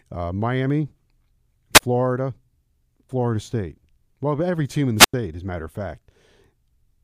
Uh, Miami, Florida, Florida State. Well, every team in the state, as a matter of fact,